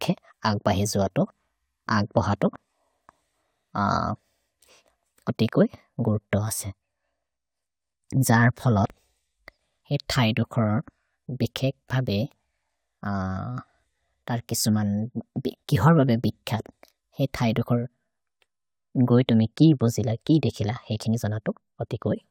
दिखे अग् बहेते अग् बहते अति कोइ गुर्प्त असे जर् फलत् हेइ थै दुखरत् बिखेक् भबे तर् किशुमन् किहर् भबे बिख्यत् हेइ थै दुखरत् गोइ तुमि कि बोजिल कि देखिल हेइ किनि जनतो अति कोइ